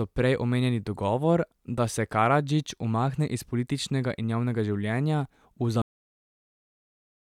so prej omenjeni dogovor, da se Karadžić umakne iz političnega in javnega življenja, v